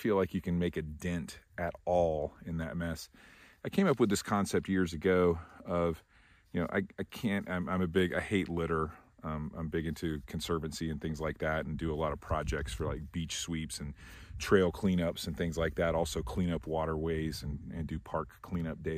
feel like you can make a dent at all in that mess. I came up with this concept years ago of, you know, I, I can't, I'm, I'm a big, I hate litter. Um, I'm big into conservancy and things like that and do a lot of projects for like beach sweeps and trail cleanups and things like that. Also clean up waterways and, and do park cleanup days